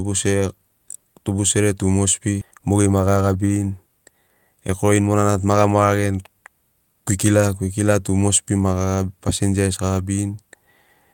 tubusere tu mosbi mogeri ma ga gabirini ekorini monana tu ma gama rageni kwikila, kwikila tu mosbi ma passengers ga gabirini